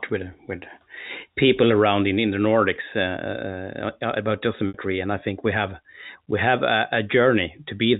with with people around in, in the Nordics uh, uh, uh about dosimetry, and I think we have we have a, a, journey to be